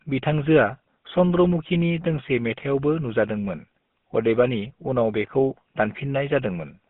बिथांजोआ 'चंद्र मुखी' नि दोंसे मेथाइयावबो नुजादोंमोन, अदेबानि उनाव बेखौ दानफिननाय जादों मोन।